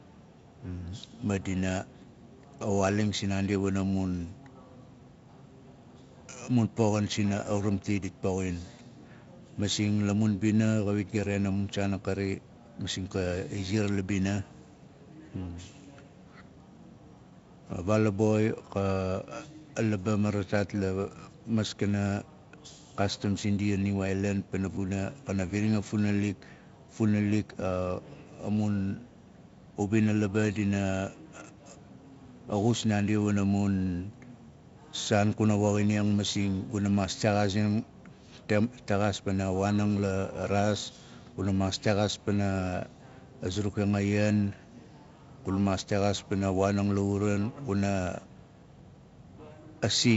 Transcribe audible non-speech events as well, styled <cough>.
ma dina a waaling sinaandi wana mun <hesitation> poxing sina au ramti dit poxin. Masing la mun mobina xawit di ren a mun saan akari masing ka iziar la bina. A vaal a boi xa <hesitation> laba marazaaf pana la maskana a kaastam sindia niu aailan pana vuna kana viring a funalik funalik <hesitation> a mun ubina laba dina <hesitation> xus naandi wana mun saan kuna woinang masing guna maas texaazing texaas pana a waanang laraas guna maas texaas pana a zurukang a ian guna maas texaas pana waanang lauran kuna